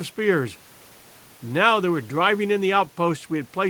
of spears. Now they were driving in the outposts we had placed